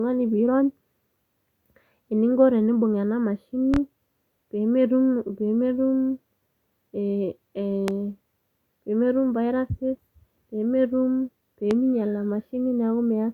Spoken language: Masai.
oltungani pirony, eninko pibung ena mashini pemetum pemetum ee pemetum viruses, pemetum peminyial emashini niaku